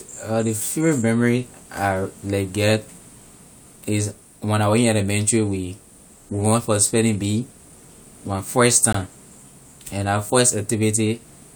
the few memory I like get is when I was in elementary we went for spelling bee my first time and that first activity